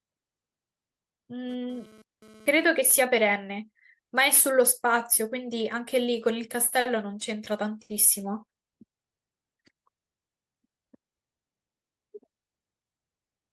Mm, credo che sia perenne, ma è sullo spazio, quindi anche lì con il castello non c'entra tantissimo.